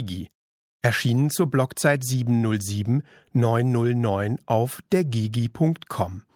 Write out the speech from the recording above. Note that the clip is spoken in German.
Gigi, erschienen zur Blockzeit 707 909 auf dergigi.com.